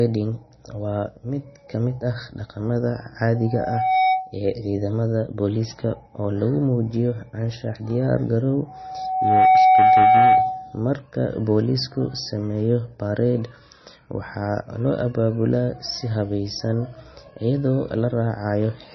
parading waa mid ka mid ah dhaqamada caadiga ah ee ciidamada booliiska oo lagu muujiyo anshax, diyaar-garow, iyo isku-duubni. Marka booliisku sameeyo parade, waxaa loo abaabulaa si habaysan, iyadoo la raacayo